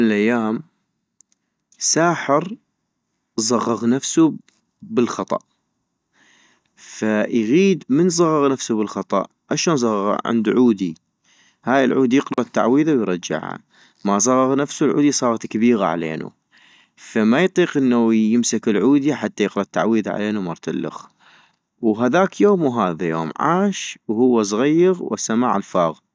الايام ساحر صغغ نفسو بالخطأ ، فايغيد-من صغغ